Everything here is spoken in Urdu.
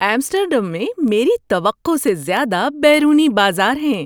ایمسٹرڈیم میں میری توقع سے زیادہ بیرونی بازار ہیں۔